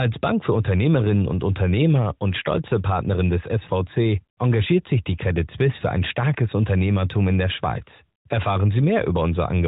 Als Bank für Unternehmerinnen und Unternehmer und stolze Partnerin des SVC engagiert sich die Credit Suisse für ein starkes Unternehmertum in der Schweiz. Erfahren Sie mehr über unser